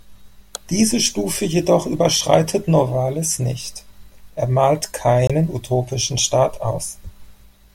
Diese Stufe jedoch überschreitet Novalis nicht; er malt keinen utopischen Staat aus.